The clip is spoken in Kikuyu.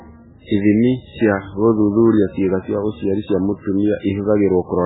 Ithimi cia gũthuthuria ciĩga cia ũciari cia mũtumia ihũthagĩrũo kũrora